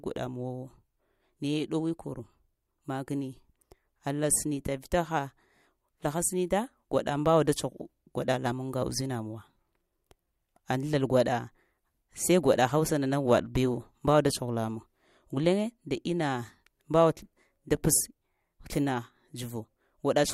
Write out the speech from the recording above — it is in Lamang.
bəw-gwadamuwa naye ɗowee kor makni alasnita vita ha laha-snita gwada mbawa da stgho gwada lamaŋ anga uzinamuwa aŋ-zl gwaɗaa sai gwaɗa hausanana-gwaɗ bəwo guleŋen nda mbawa da pəs slana dzvo gwaɗa